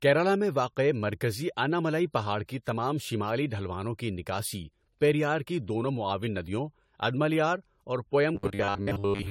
کیرالہ میں واقع مرکزی اناملائی پہاڑ کی تمام شمالی ڈھلوانوں کی نکاسی پیریار کی دونوں معاون ندیوں ادمالیار اور پویام کُٹیار میں ہوتی